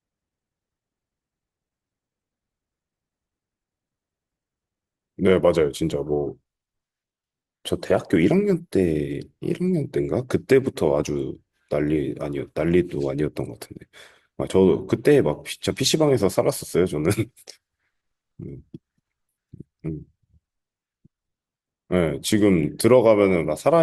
네 맞아요. 진짜 뭐 저 대학교 1학년 때 1학년 때인가 그때부터 아주 난리 아니었 난리도 아니었던 것 같은데. 아, 저 그때 막 진짜 PC방에서 살았었어요, 저는. 음, 음. 예, 지금 들어가면은 막 사람이